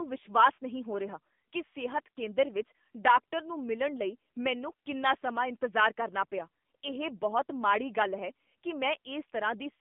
ਵਿਸ਼ਵਾਸ ਨਹੀਂ ਹੋ ਰਿਹਾ ਕੀ ਸਿਹਤ ਕੇਂਦਰ ਵਿੱਚ ਡਾਕਟਰ ਨੂੰ ਮਿਲਣ ਲਈ ਮੈਨੂੰ ਕਿੰਨਾ ਸਮਾਂ ਇੰਤਜ਼ਾਰ ਕਰਨਾ ਪਿਆ! ਇਹ ਬਹੁਤ ਮਾੜੀ ਗੱਲ ਹੈ ਕੀ ਮੈਂ ਇਸ ਤਰ੍ਹਾਂ ਦੀ